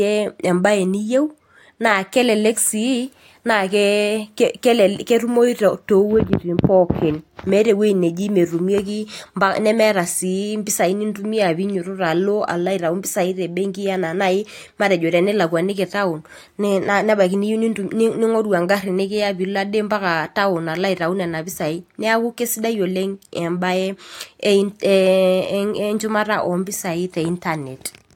embaye niyieu, naa kelelek sii naa ketumou too wuejitin pookin meeta ewueji nemetumieki nemeeta sii impisai nintumia peyie iilo aitau impisai tembenki enaa naaji enaa tenilakwaniki town, nebaiki niyieu naaji ning'oru egari nekiya mpaka town aalo aitau nena pisai. Niaku kaisidai oleng embaye enchumata ompisai te internet.